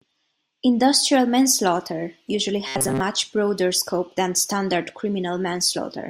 Industrial manslaughter usually has a much broader scope than standard criminal manslaughter.